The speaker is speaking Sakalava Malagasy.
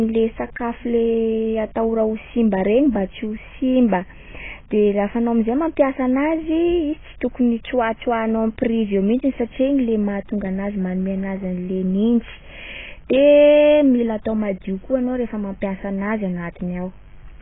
am’le sakafo le atahora ho simba regny mba tsy ho simba. De lafa anao am’zay mampiasa anazy, izy tsy tokony tsoatsoahanao am'prizy io mihitsy izy satri iny le mahatonga anazy- manome anazy an’le nintsy. De mila atao madio koa anao rehefa mampiasa anazy agnatiny ao.